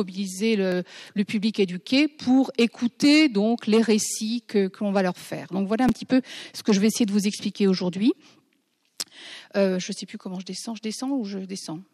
mobiliser le, le public éduqué pour écouter donc les récits que, l'on va leur faire. Donc voilà un petit peu ce que je vais essayer de vous expliquer aujourd'hui. Euh, je ne sais plus comment je descends. Je descends ou je descends